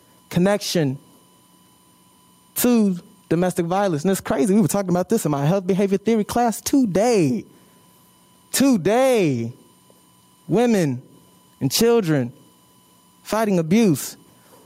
connection to domestic violence. And it's crazy. We were talking about this in my health behavior theory class today. Today, women and children fighting abuse,